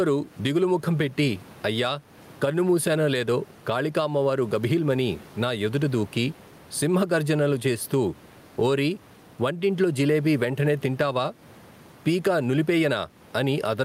దిగులు ముఖంపెట్టి, అయ్యా, కన్నుమూశానో లేదో, కాళికామ్మవారు, గభీల్మని, నా ఎదుటదూకి, సింహగర్జనలుచేస్తూ ఓరీ, వంటింట్లో జిలేబీ, వెంటనే తింటావా, పీక నులిపెయ్యనా, అని